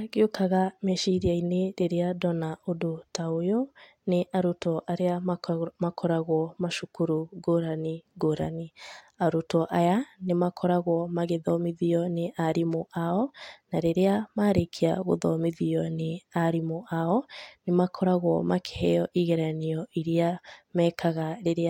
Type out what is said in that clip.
gĩũkaga meciria-inĩ rĩrĩa ndona ũndũ ta ũyũ, nĩ arutwo arĩa makoragwo macukuru ngũrani ngũrani. Arutwo aya nĩ makoragwo magĩthomithio nĩ arimũ ao, na rĩrĩa marĩkia gũthomithio nĩ arimũ ao, nĩ makoragwo makĩheyo igeranio iria mekaga rĩrĩa